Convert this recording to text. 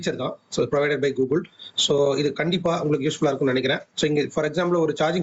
feature தான் so provided by Google so இது கண்டிப்பாக உங்களுக்கு யூஸ்ஃபுல்லாக இருக்கும்னு நினைக்கிறேன் ஸோ இங்கே ஃபார் எக்ஸாம்பிள் ஒரு சார்ஜிங்